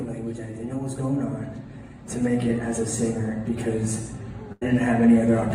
language, I didn't know what was going on, to make it as a singer because I didn't have any other